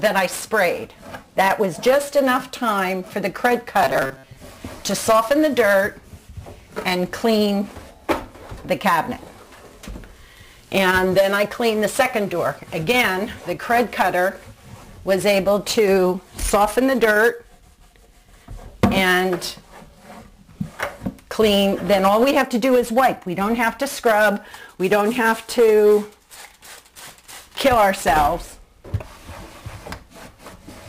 that I sprayed. That was just enough time for the crud cutter to soften the dirt and clean the cabinet. And then I cleaned the second door. Again, the crud cutter was able to soften the dirt and clean. Then all we have to do is wipe. We don't have to scrub. We don't have to kill ourselves.